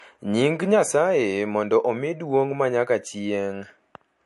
Nying Nyasaye mondo omi duong’ ma nyaka chieng’,